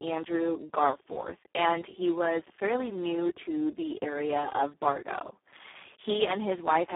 Andrew Garforth and he was fairly new to the area of Bargo. He and his wife